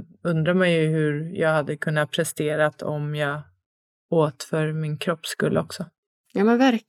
undrar man ju hur jag hade kunnat presterat om jag åt för min kropps skull också. Ja men